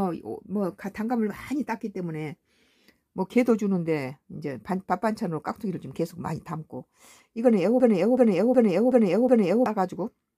어뭐 단감을 많이 땄기 때문에 뭐 개도 주는데 이제 반, 밥반찬으로 깍두기를 좀 계속 많이 담고 이거는 애호박 따가지고